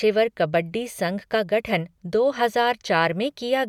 पेशेवर कबड्डी संघ का गठन दो हजार चार में किया